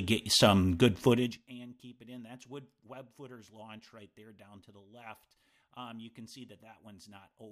get some good footage and keep it in in. That's web footer's launch right there down to the left. Um, you can see that that one's not